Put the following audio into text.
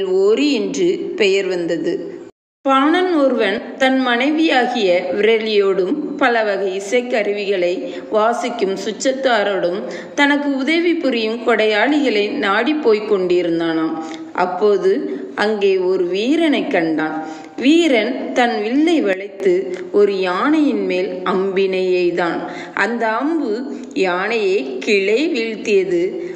ஓரி என்று பெயர் வந்தது பாணன் ஒருவன் தன் மனைவியாகிய விரலியோடும் பல வகை இசைக்கருவிகளை வாசிக்கும் சுச்சத்தாரோடும் தனக்கு உதவி புரியும் கொடையாளிகளை நாடி போய் கொண்டிருந்தானாம் அப்போது அங்கே ஒரு வீரனை கண்டான் வீரன் தன் வில்லை வளைத்து ஒரு யானையின் மேல் அம்பினை எய்தான் அந்த அம்பு யானையை கிளை வீழ்த்தியது